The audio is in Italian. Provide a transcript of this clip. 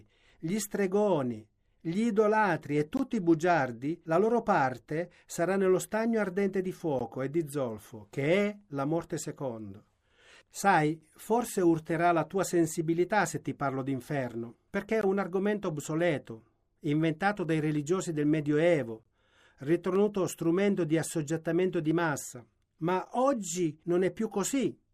gli stregoni, gli idolatri e tutti i bugiardi, la loro parte sarà nello stagno ardente di fuoco e di zolfo, che è la morte secondo. Sai, forse urterà la tua sensibilità se ti parlo d'inferno, perché è un argomento obsoleto, inventato dai religiosi del Medioevo, ritornuto strumento di assoggettamento di massa. Ma oggi non è più così.